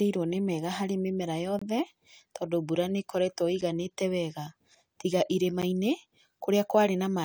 nĩ mega harĩ mĩmera yothe tondũ mbura nĩ ĩkoretwo ĩĩganete wega. Tiga irĩma-inĩ kũrĩa kwarĩ na